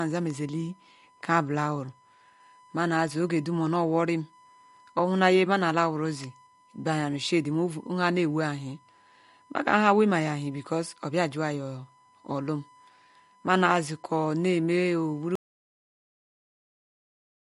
ma zumezele ke abilaru mana zi ogedum onoroo rrum orhuna nipmana laru zi balian shederm ovu ne wem hie mela nha wemonn because obiajuwa yorlum moma ziko ne me binobaro